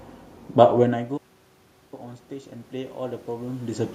but when I go onstage and play all the problems disappear